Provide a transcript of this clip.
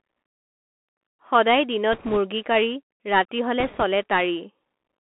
সদায় দিনত মুৰ্গী কাৰী ৰাতি হলে চলে তাড়ী